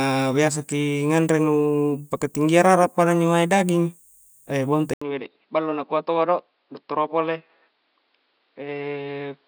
biasaki nganre nupaka tinggia rara pada injo mae daging, e bonte' a injo bede ballo nakua tau a do dottoroa pole